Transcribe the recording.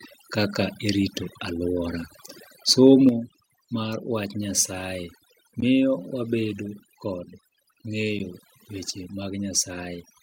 kaka irito aluora. Somo mar wach nyasaye miyo wabedo kod ng'eyo weche mag nyasaye.